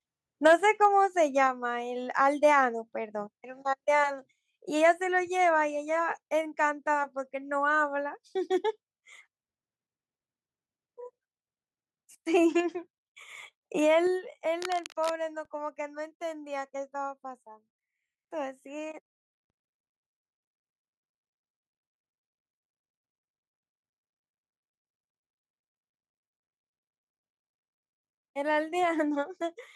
no sé cómo se llama, el aldeano, perdón, era un aldeano. Y ella se lo lleva y ella encantada porque él no habla. Sí. Y él, él, el pobre, no, como que no entendía qué estaba pasando. Entonces, sí, El aldeano,